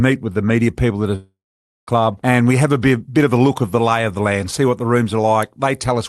meet with the media people that are club, and we have a bit, bit of a look of the lay of the land, see what the rooms are like. They tell us